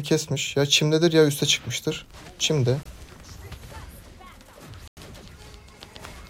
kesmiş. Ya çimdedir ya üste çıkmıştır. Çimde.